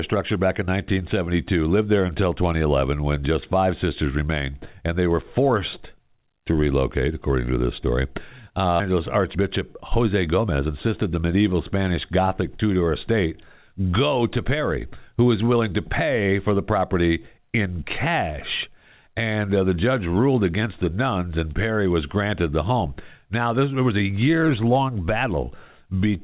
structure back in 1972, lived there until 2011 when just five sisters remained, and they were forced to relocate, according to this story. Uh, Angeles Archbishop Jose Gomez insisted the medieval Spanish Gothic Tudor estate go to Perry, who was willing to pay for the property in cash. And uh, the judge ruled against the nuns, and Perry was granted the home. Now, this, there was a years long battle